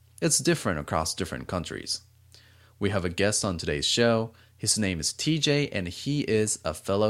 It's different across different countries. We have a guest on today's show. His name is TJ, and he is a fellow